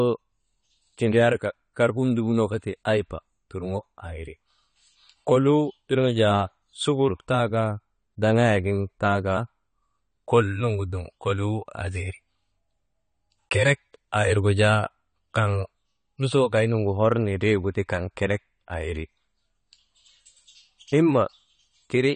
tindriyar ka kar undukunoka ti ayba tuŋo aa iri, koluu irnu jaa sugur taa kaa daŋaayegin taa kaa, kol nuŋgu dum koluu aa ti iri, kerek aa irgu jaa kaŋ lutoo kaynuŋu hor nindrii tii gu ti kaŋ kerek aa iri, himma tiri